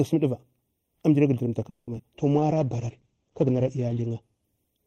sum ƙava ambula gha tharkuma